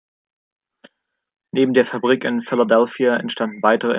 Neben der Fabrik in Philadelphia entstanden weitere